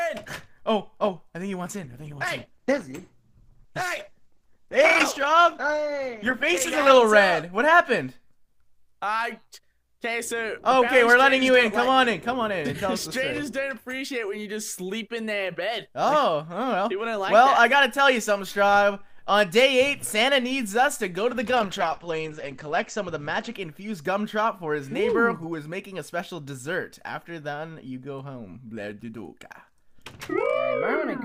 in! Oh, oh, I think he wants in. I think he wants hey! in. Does he? Hey! Hey, no! Straub! Hey! Your face hey, is a little red. What happened? I. Okay, so. Okay, we're letting you in. Come like, on in. Come on in. And tell us strangers don't appreciate when you just sleep in their bed. Oh, like, oh well. wouldn't like Well, that. I gotta tell you something, Straub. On day 8, Santa needs us to go to the Gumdrop Plains and collect some of the magic-infused Gumtrop for his neighbor Ooh. who is making a special dessert. After then, you go home. Blair Duduka. I might want to